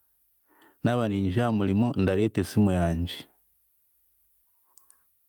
Naaba niinyija aha murimo, ndareeta esimu yangye.